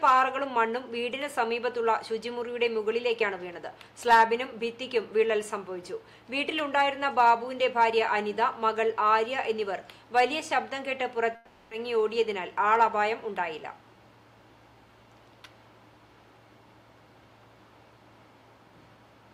പാറകളും മണ്ണും വീടിന് സമീപത്തുള്ള ശുചിമുറിയുടെ മുകളിലേക്കാണ് വീണത് സ്ലാബിനും ഭിത്തിക്കും വിള്ളൽ സംഭവിച്ചു വീട്ടിലുണ്ടായിരുന്ന ബാബുവിന്റെ ഭാര്യ അനിത മകൾ ആര്യ എന്നിവർ വലിയ ശബ്ദം കേട്ട് പുറത്തേക്ക് ഇറങ്ങി ഓടിയതിനാൽ ആളപായം ഉണ്ടായില്ല